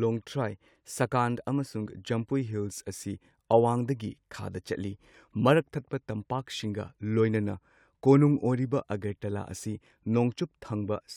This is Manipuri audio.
ꯂꯣꯡꯊꯔꯥꯏ, ꯁꯈꯥꯟ ꯑꯃꯁꯨꯡ ꯖꯝꯄꯨꯏ ꯍꯤꯜꯁ ꯑꯁꯤ ꯑꯋꯥꯡꯗꯒꯤ ꯈꯥꯗ ꯆꯠꯂꯤ꯫ ꯃꯔꯛꯊꯠꯄ ꯇꯝꯄꯥꯛꯁꯤꯡꯒ ꯂꯣꯏꯅꯅ ꯀꯣꯅꯨꯡ ꯑꯣꯏꯔꯤꯕ ꯑꯒꯔꯇꯂꯥ ꯑꯁꯤ ꯅꯣꯡꯆꯨꯞ ꯊꯪꯕ